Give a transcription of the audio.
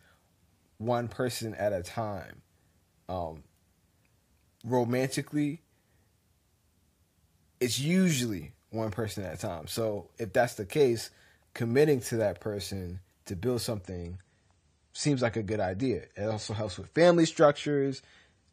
one person at a time. Um, romantically, it's usually one person at a time. So if that's the case, committing to that person to build something seems like a good idea. It also helps with family structures.